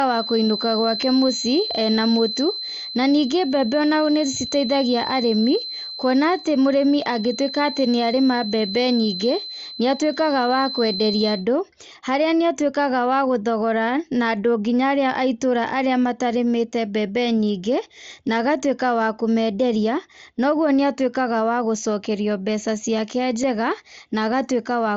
wa kwĩnũka gwake mũciĩ ena mũtu, na ningĩ mbembe ona nĩ citeithagia arĩmi, kwona atĩ mũrĩmi angĩtwĩka atĩ nĩ arĩma mbembe nyingĩ, nĩ atwĩkaga wa kwenderia andũ, haria nĩ atwĩkaga wa gũthogora na andũ nginya aria a itũra arĩa matarĩmĩte mbembe nyingĩ, na agatwĩka wa kũmenderia, noguo nĩ atwĩkaga wa gũcokerio mbeca ciake njega, na agatwĩka wa